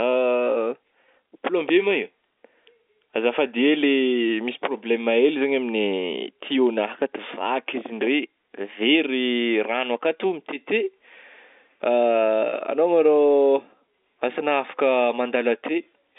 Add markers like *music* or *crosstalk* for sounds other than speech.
*hesitation* plombier ma io?azafady hely misy probléème hely zany amin'ny tiôgna akato. Vaky izy ndre, very ragno akato mitete, *hesitation* agnao ma rô ôh ansa na afaka mandalo aty